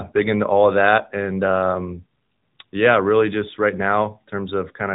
big into all of that. And um, yeah, really just right now, in terms of kind of